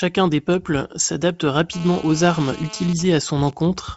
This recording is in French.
Chacun des peuples s'adapte rapidement aux armes utilisées à son encontre